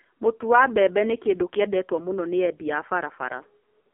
Mũtu wa mbembe nĩ kĩndũ kĩendetwo mũno nĩ endia a barabara.